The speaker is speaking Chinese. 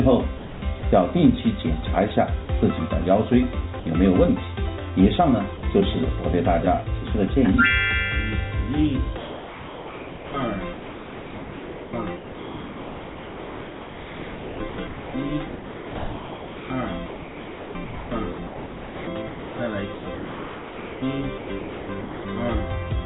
后要定期检查一下自己的腰椎有没有问题。以上呢就是我给大家提出的建议。一、二、放，开始。一、二、三，再来一次。一。